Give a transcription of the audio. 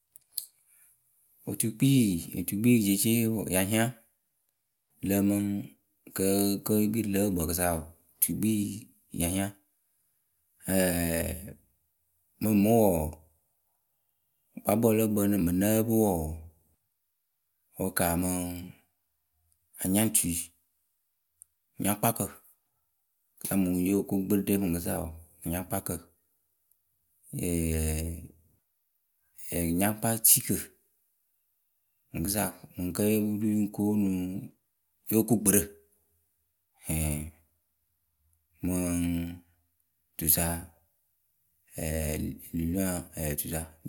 Otukpii, otukpii jeece ya hiaŋ wǝ lǝǝmɨ Kǝ kǝ́ yǝ kpii rɨ lǝ̌ ǝkpǝǝkǝ sa wǝǝ, otukpii ya hiaŋ. Mɨŋ ŋmɨ wɔɔ, wǝkpakpǝ lǝ gbǝ ŋmɨ ŋ́ nǝ́ǝ pɩ wɔɔ, wǝkaamɨ anyaŋtui, nyaŋkpakǝ rɛɛwǝ mǝŋ yoh ko gbɨɖɛ minkɨsa wɔɔ. nyaŋkpakǝ nyaŋkpatikǝ mǝŋkɨsa mɨŋ kǝ́ yóo ru yǝ ŋ ko onuŋ yo ko gbɨrǝ mǝŋ tusa ɛɛ